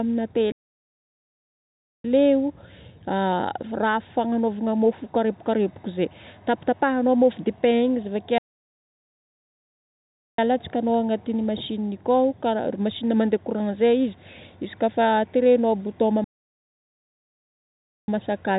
amina télé io raha fagnanovagna mofo hikarepokarepoka zay. Tapatapahanao mofo dipain igny, izy avake alatsakanao agnatin'ny machine i akao. Karaha- machine mandeha courant zay izy. Izy ka fa teregnao bouton mahamasaka